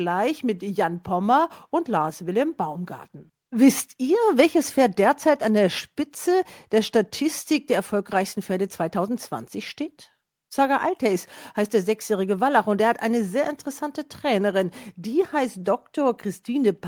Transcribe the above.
gleich mit Jan Pommer und Lars Wilhelm Baumgarten. Wisst ihr, welches Pferd derzeit an der Spitze der Statistik der erfolgreichsten Pferde 2020 steht? Zaga Altes heißt der sechsjährige Wallach und er hat eine sehr interessante Trainerin. Die heißt Dr. Christine